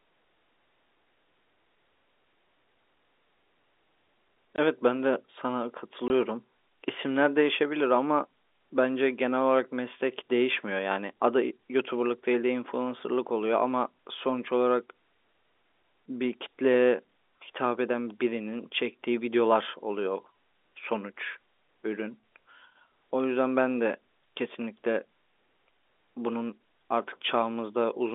Evet ben de sana katılıyorum. İsimler değişebilir ama bence genel olarak meslek değişmiyor. Yani adı YouTuber'lık değil de influencer'lık oluyor ama sonuç olarak bir kitleye hitap eden birinin çektiği videolar oluyor sonuç, ürün. O yüzden ben de kesinlikle bunun artık çağımızda uzun